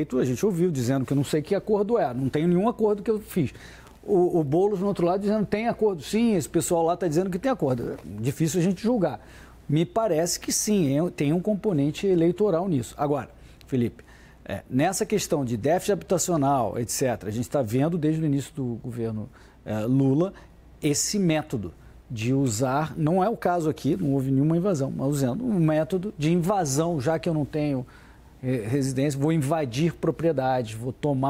a gente ouviu dizendo que eu não sei que acordo é, não tenho nenhum acordo que eu fiz o, o Boulos no outro lado dizendo tem acordo. Sim, esse pessoal lá está dizendo que tem acordo. É difícil a gente julgar. Me parece que sim, tem um componente eleitoral nisso. Agora, Felipe, é, nessa questão de déficit habitacional, etc., a gente está vendo desde o início do governo é, Lula esse método de usar, não é o caso aqui, não houve nenhuma invasão, mas usando um método de invasão, já que eu não tenho residência, vou invadir propriedade, vou tomar